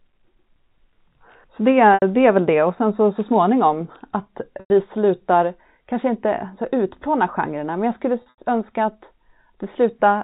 Så det, det är väl det. Och sen så, så småningom att vi slutar, kanske inte så utplåna genrerna, men jag skulle önska att du slutar